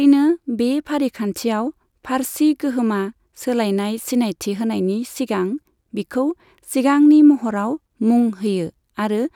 थारैनो बे फारिखान्थियाव फारसी गोहोमा सोलायनाय सिनायथि होनायनि सिगां बिखौ सिगांनि महराव मुं होयो आरो